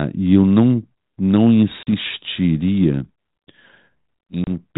e eu não, não insistiria em